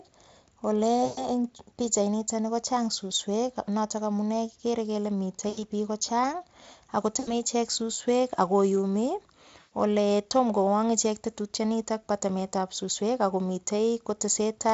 Ole pichainito ko chang suswek ak noto ko amune kigere kele miten biik kochang ago ichek suswek agoyumi, ole tom kowong ichek tetutyonito bo temetab suswek ago mitei kotesetai